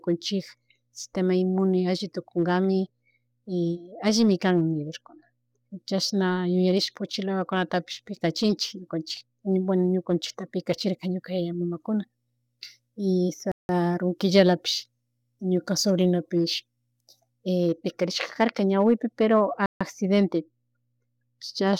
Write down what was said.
ñukunchik sistema inmune alli tukunkami y allimi kan nidur kuna chashna yuyarishpa uchilala kunapish pikachinchik ñukanchik bueno, ñukanchiktapish pikachirka ñuka yaya, mamakuna y sarun killalapish ñuka sobrinopish y pikarishkakar ñawipi pero accidente